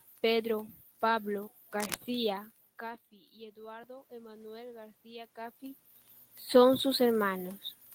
Pedro Pablo García Caffi y Eduardo Emanuel García Caffi son sus hermanos.